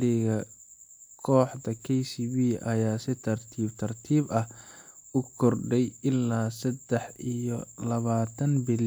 dakhliga kooxda KCB ayaa si tartiib tartiib ah u kordhay ilaa sedax iyo labatan